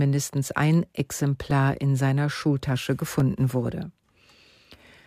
mindestens ein Exemplar in seiner Schultasche gefunden wurde.